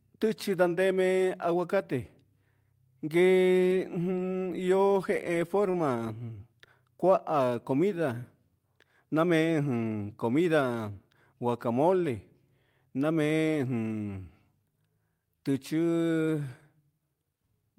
tichi nda neme aguacate guee iyo jehe forma cuaha comida gaa mee comida guacamole namee